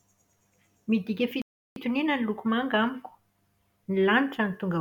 Midika fitoniana ny loko manga amiko. Ny lanitra no tonga